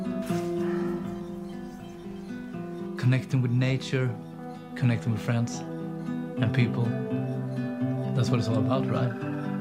connecting with nature, connecting with friends and people. That's what it's all about, right?